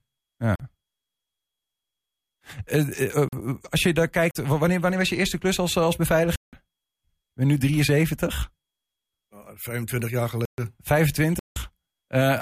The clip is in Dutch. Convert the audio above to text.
ja. als je daar kijkt, wanneer, wanneer was je eerste klus als, als beveiliger? ben nu 73. 25 jaar geleden. 25? Eh,